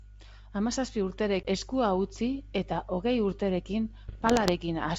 Hamazazpi urterekin eskua utzi eta hogei urterekin palarekin